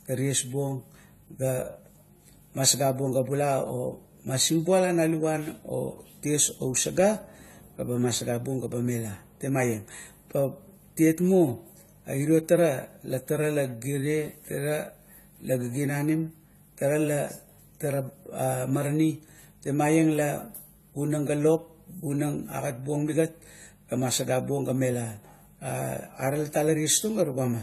ga ties buong ga masaga buong o bula o masingbuala na luvan ousaga, masagabuong gaba mela temaieng. Pa tiet mou airo tara tara la giginen, tara la giginanin, tara la tara a maranit. Temaieng la bunang ga lop, agat buong migat, ga masagabuong ga mela. A aret lata la ties tung tugama.